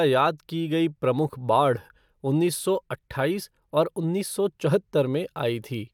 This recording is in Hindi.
याद की गई प्रमुख बाढ़ उन्नीस सौ अट्ठाईस और उन्नीस सौ चौहत्तर में आई थी।